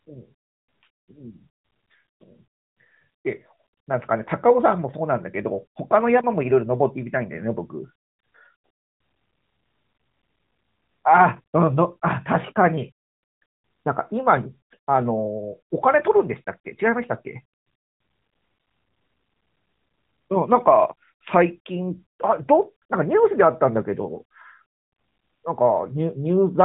うんで、なんですかね、高尾山もそうなんだけど、他の山もいろいろ登ってみたいんだよね、僕。あ、うん、の、あ、確かに。なんか今、あのお金取るんでしたっけ違いましたっけうん、なんか、最近、あ、ど、なんかニュースであったんだけど、なんか入、入